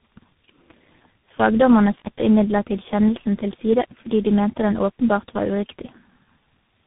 Fagdommerne satte imidlertid kjennelsen til side, fordi de mente den åpenbart var uriktig.